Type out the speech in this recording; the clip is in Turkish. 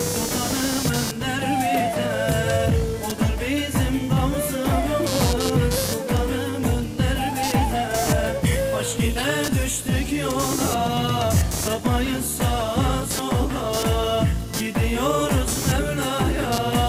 yola Sabahın sabah